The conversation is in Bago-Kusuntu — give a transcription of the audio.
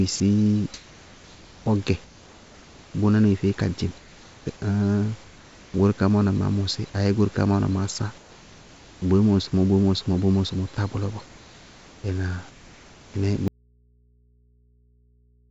bisíi bɔ gɛ bʋnáníŋɛ feé ka dzɩŋ sɩ áááñ goóre kaá má wáana maá mɔsí abéé goóre kaá má wáana maá sá, boémɔ ŋsɩmɔɔ boémɔ ŋsɩmɔɔ boémɔ ŋsɩmɔɔ tá bʋlɔ bɔɔ. Ŋnáa? Mɩnɛɛ bʋʋ